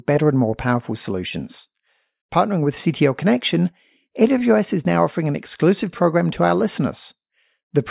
better and more powerful solutions. Partnering with CTO Connection AWS is now offering an exclusive program to our listeners. The